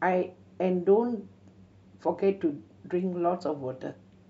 I and don't forget to drink lots of water